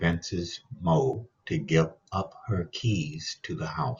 convinces Mo to give up her keys to the